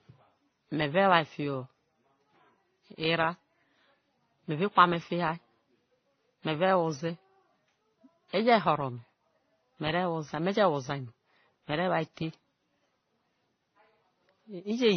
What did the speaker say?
me ve wa fiho erae me ve kame fiha me ve whoza e je horo no me ve woza me je woza-no me re wa the